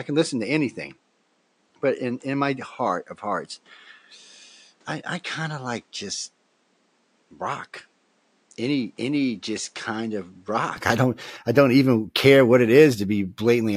can listen to anything. But in in my heart of hearts, I I kind of like just rock. Any any just kind of rock. I don't I don't even care what it is to be blatantly